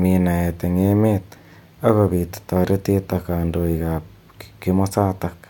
naet eng emet ak kobit toretet ako kandoik ab kimosatak.